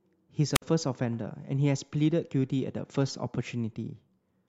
he is first offender and he has pleaded guilty at the first opportunity